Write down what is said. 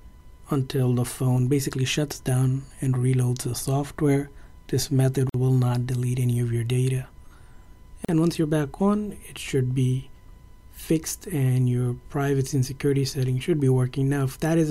until the phone basically shuts down and reloads the software. This method will not delete any of your data. And once you're back on, it should be fixed and your privacy and security settings should be working. Now, if that isn't